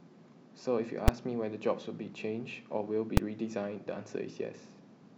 so if you ask me whether jobs will be changed or will be redesigned the answer is yes